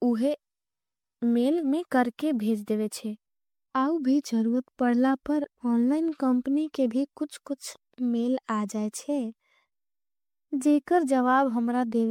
उहे मेल में करके भेज़ देवेच्छे। आव भी जरुवत पढ़ा पर ओन्लाइन कमपनी के भी कुछ। कुछ मेल आजाएच्छे जेकर जवाब हमरा देवे